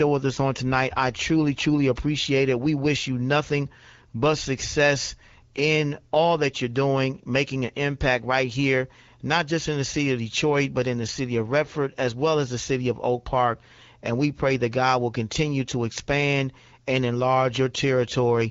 with us on tonight. I truly, truly appreciate it. We wish you nothing but success in all that you're doing, making an impact right here, not just in the city of Detroit, but in the city of Redford, as well as the city of Oak Park. And we pray that God will continue to expand and enlarge your territory